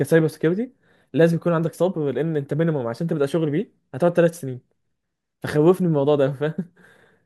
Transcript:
كسايبر سيكيورتي لازم يكون عندك صبر لان انت مينيموم عشان تبدا شغل بيه هتقعد ثلاث سنين فخوفني من الموضوع ده فاهم